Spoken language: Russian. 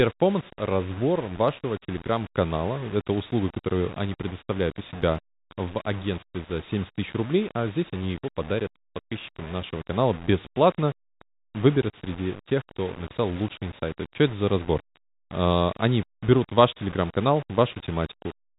перформанс-разбор вашего телеграм-канала. Это услуга, которую они предоставляют у себя в агентстве за 70 тысяч рублей, а здесь они его подарят подписчикам нашего канала бесплатно. Выберут среди тех, кто написал лучшие инсайты. Что это за разбор? А, они берут ваш телеграм-канал, вашу тематику,